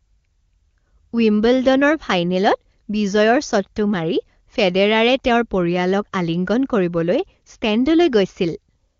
উইম্বলডনৰ ফাইনেলত বিজয়ৰ শ্বটটো মাৰি ফেডেৰাৰে তেওঁৰ পৰিয়ালক আলিঙ্গন কৰিবলৈ ষ্টেণ্ডলৈ গৈছিল।